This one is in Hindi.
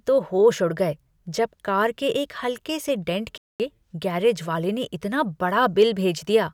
तो होश उड़ गए जब कार के एक हल्के से डेंट के लिए गैरेज वाले ने इतना बड़ा बिल भेज दिया।